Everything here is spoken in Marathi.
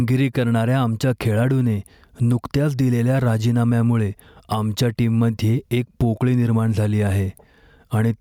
कामगिरी करणाऱ्या आमच्या खेळाडूने नुकत्याच दिलेल्या राजीनाम्यामुळे आमच्या टीममध्ये एक पोकळी निर्माण झाली आहे आणि